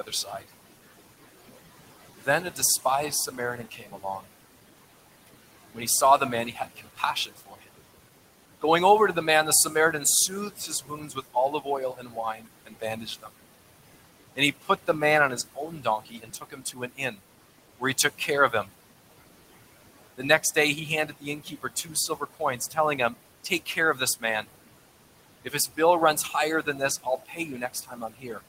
other side. Then a despised Samaritan came along. And when he saw the man, he had compassion for him. Going over to the man, the Samaritan soothed his wounds with olive oil and wine and bandaged them. And he put the man on his own donkey and took him to an inn where he took care of him. The next day, he handed the innkeeper two silver coins, telling him, Take care of this man. If his bill runs higher than this, I'll pay you next time I'm here.